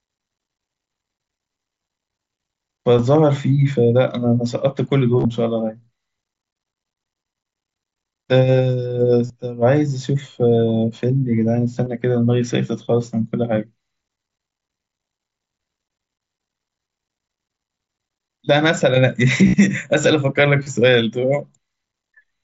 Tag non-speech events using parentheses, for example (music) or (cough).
فظهر فيه فلا أنا أنا سقطت كل دول إن شاء الله يعني. أه طب عايز أشوف آه، فيلم يا جدعان استنى كده دماغي صيفت خالص من كل حاجة لا انا اسال انا (laughs) اسال افكر لك في سؤال تمام